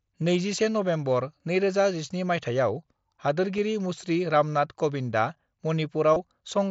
"21 November, 2017 मायथाइयाव हादोरगिरि मुश्री रामनाथ क'विंदआ मणिपुरआव